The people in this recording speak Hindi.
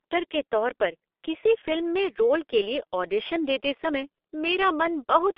ऐक्टर के तौर पर, किसी फ़िल्म में रोल के लिए ऑडिशन देते समय मेरा मन बहुत